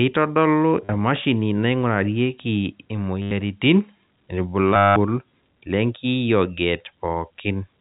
keitodolu emasini naigurarieki imoyiaritin irbulabol le nkiyioget pookin.